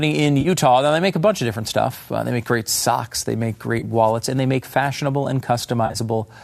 in Utah. Now, they make a bunch of different stuff. Uh, they make great socks, they make great wallets, and they make fashionable and customizable